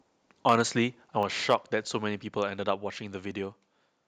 honestly I was shocked that so many people ended up watching the video